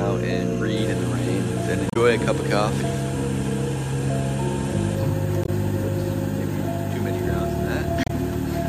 out and read in the rain than enjoy a cup of coffee?